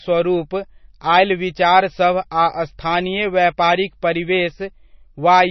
आयल विचारसभ आ स्थानीय व्यापारिक परिवेश वा